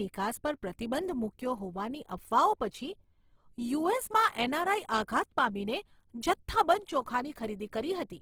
નિકાસ પર પ્રતિબંધ મૂક્યો હોવાની અફવાઓ પછી યુ.એસ.માં એન.આર.આઈ. આઘાત પામીને જથ્થાબંધ ચોખાની ખરીદી કરી હતી.